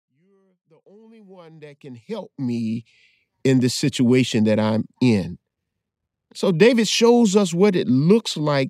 you're the only one that can help me in the situation that I'm in. So David shows us what it looks like